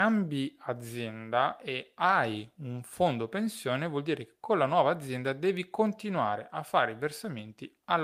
cambi azienda e hai un fondo pensione, vuol dire che con la nuova azienda devi continuare a fare i versamenti alla